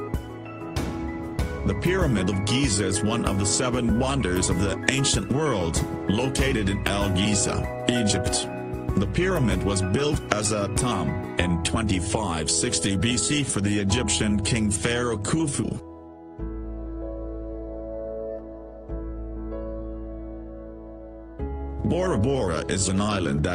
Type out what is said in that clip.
The Pyramid of Giza is one of the seven wonders of the ancient world, located in El Giza, Egypt. The pyramid was built as a tomb in 2560 BC for the Egyptian king Pharaoh Khufu. Bora Bora is an island